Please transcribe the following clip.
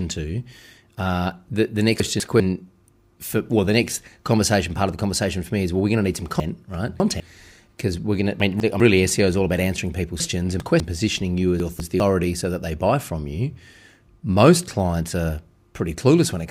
to. Uh, the, the next question for, well, the next conversation, part of the conversation for me is, well, we're going to need some content, right? because we're going to, I mean, really, SEO is all about answering people's questions and positioning you as the authority so that they buy from you. Most clients are pretty clueless when it